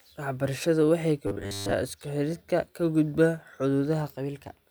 Waxbarashadu waxay kobcisaa isku xidhka ka gudba xuduudaha qabiilka.